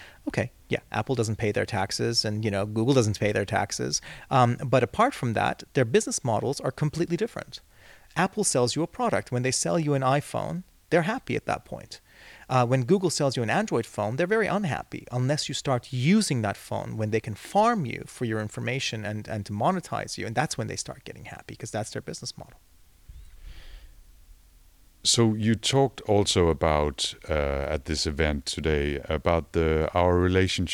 Okay, yeah, Apple doesn't pay their taxes, and you know Google doesn't pay their taxes. Um, but apart from that, their business models are completely different. Apple sells you a product. When they sell you an iPhone, they're happy at that point. Uh, when Google sells you an Android phone, they're very unhappy unless you start using that phone when they can farm you for your information and, and to monetize you. And that's when they start getting happy because that's their business model. So you talked also about uh, at this event today about the our relationship